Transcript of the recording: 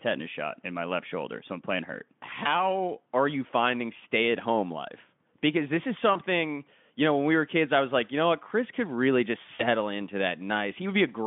tetanus shot in my left shoulder, so I'm playing hurt. How are you finding stay-at-home life? Because this is something you know, when we were kids, I was like, you know what, Chris could really just settle into that nice. He would be a